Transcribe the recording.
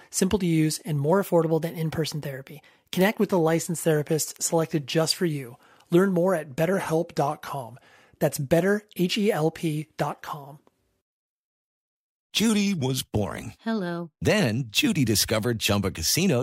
simple to use, and more affordable than in person therapy. Connect with a licensed therapist selected just for you. Learn more at betterhelp.com. That's betterhelp.com. Judy was boring. Hello. Then Judy discovered chumbacasino.com.